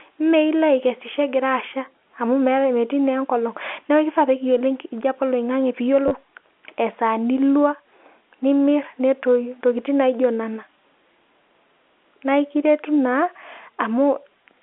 Mailo aikesisho egira asha amu metii naa enkolong niaku ifaa peekiyiolo enkijape oloing'ang'e pee kiyiolou esaa nilwa nimir nitoy ntokiting naijo nena Naikiretu naa amu